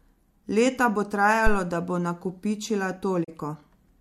Leta bo trajalo, da bo nakopičila toliko.